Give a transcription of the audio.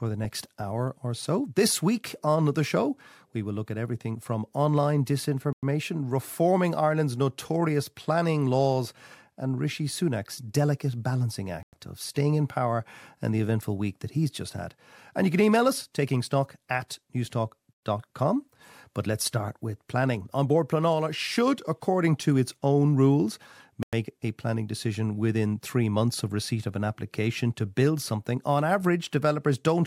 the next hour or so. This week on the show, we will look at everything from online disinformation, reforming Ireland's notorious planning laws, and Rishi Sunak's delicate balancing act of staying in power and the eventful week that he's just had. And you can email us, takingstock at newstalk.com com, But let's start with planning. An Bord Pleanála should, according to its own rules, make a planning decision within three months of receipt of an application to build something. On average, developers don't